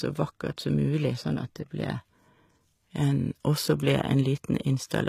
så vakkert som mulig, sånn at det ble en også ble en liten